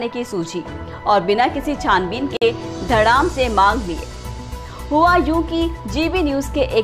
की सूची और बिना किसी छानबीन के धड़ाम से मांग लिए हुआ यूं कि जीबी न्यूज के